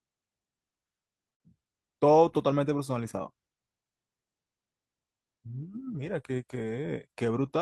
Todo totalmente personalizado. Mm, Mira, qué, qué, qué brutal,